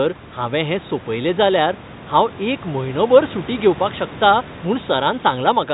हांवें हें सोंपयलें जाल्यार हांव एक म्हयनोभर सुटी घेवपाक शकतां म्हूण सरान सांगलां म्हाका!